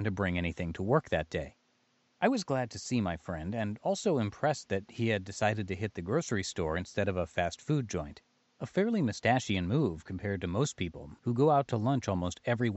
to bring anything to work that day. I was glad to see my friend and also impressed that he had decided to hit the grocery store instead of a fast food joint. A fairly mustachian move compared to most people who go out to lunch almost every